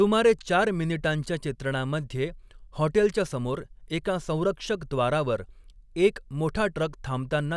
सुमारे चार मिनिटांच्या चित्रणामध्ये, हॉटेलच्या समोर एका संरक्षक द्वारावर एक मोठा ट्रक थांबताना